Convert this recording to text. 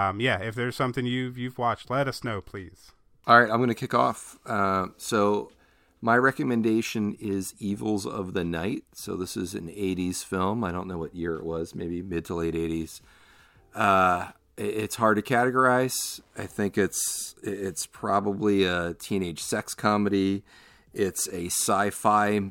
um, yeah, if there's something you've you've watched, let us know, please. All right, I'm going to kick off. Uh, so my recommendation is Evils of the Night. So this is an 80s film. I don't know what year it was, maybe mid to late 80s. Uh, it's hard to categorize. I think it's it's probably a teenage sex comedy. It's a sci-fi